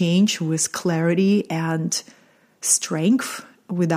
change with clarity and strength without